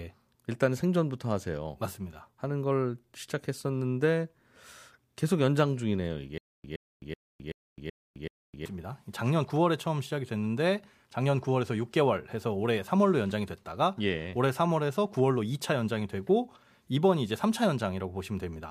일단 생존부터 하세요. 맞습니다. 하는 걸 시작했었는데 계속 연장 중이네요, 이게. 있습니다. 작년 9월에 처음 시작이 됐는데 작년 9월에서 6개월 해서 올해 3월로 연장이 됐다가 예. 올해 3월에서 9월로 2차 연장이 되고 이번이 이제 3차 연장이라고 보시면 됩니다.